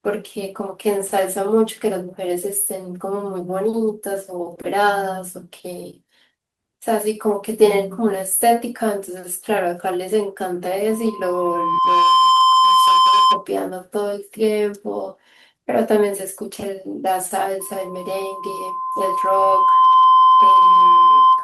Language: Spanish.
porque como que ensalza mucho que las mujeres estén como muy bonitas o operadas o que, o sea, así como que tienen como una estética, entonces claro, acá les encanta eso y lo, lo están como copiando todo el tiempo, pero también se escucha el- la salsa, el merengue, el rock, eh, como